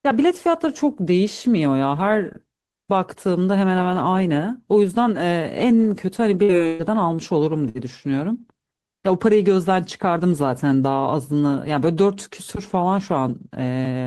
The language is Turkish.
Ya bilet fiyatları çok değişmiyor ya her baktığımda hemen hemen aynı. O yüzden e, en kötü hani bir ay önceden almış olurum diye düşünüyorum. Ya o parayı gözden çıkardım zaten daha azını. Yani böyle dört küsür falan şu an eee,